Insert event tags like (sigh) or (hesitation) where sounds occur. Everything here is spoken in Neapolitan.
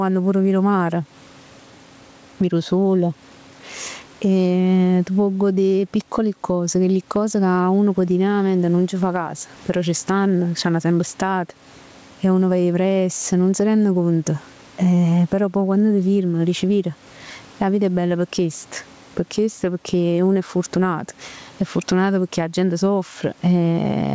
quann pur vir 'o mar, vir 'o sol e t' può godè piccole cos. Chelli cos ca uno quotidianament nun c' fa caso, però ci stanno, c'hanna semp stat e uno va 'e pressa e nun s' rende cont. (hesitation) Eh però pò quann t' firm dici vir, 'a vita è bella p' chest, p' chest pecchè uno è fortunato, è fortunato pecchè 'a gente soffre, (hesitation)